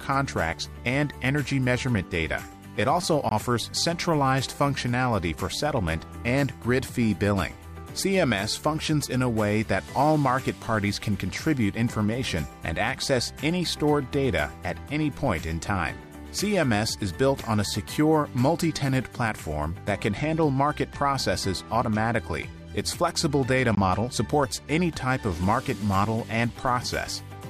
contracts, and energy measurement data. It also offers centralized functionality for settlement and grid fee billing. CMS functions in a way that all market parties can contribute information and access any stored data at any point in time. CMS is built on a secure, multi-tenant platform that can handle market processes automatically. Its flexible data model supports any type of market model and process,